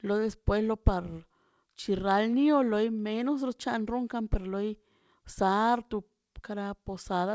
los despues lo par chirralio loi menos chan ronkan per loi sartu cada posada